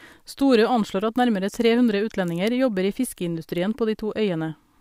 Storø anslår at nærmere 300 utlendinger jobber i fiskeindustrien på de to øyene.